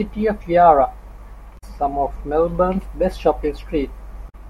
City of Yarra some of Melbourne's best shopping streets.